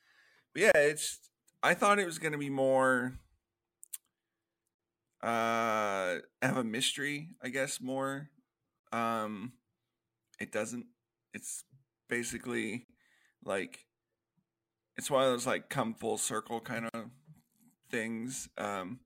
yeah, it's. I thought it was going to be more uh have a mystery i guess more um it doesn't it's basically like it's one of those like come full circle kind of things um